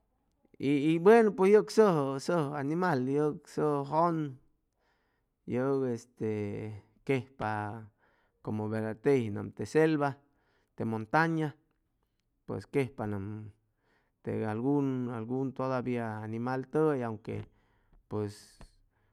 y y buenu pues yʉp sʉjʉ sʉjʉ animal yʉp sʉjʉ jʉn yʉp este quejpanam como tejinam te selva te montaña pues quejpanam teg algun algun todavia animal tʉgay aunque pues